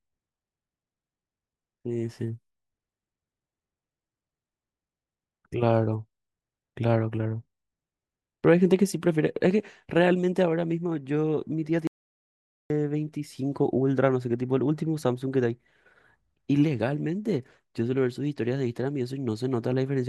Sí, sí, claro. Claro, claro. Pero hay gente que sí prefiere. Es que realmente ahora mismo yo, mi tía tiene S25 Ultra, no sé qué tipo, el último Samsung que hay. Y legalmente, yo suelo ver sus historias de Instagram y eso y no se nota la diferencia